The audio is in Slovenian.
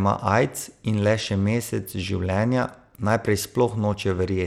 ima aids in le še mesec življenja, najprej sploh noče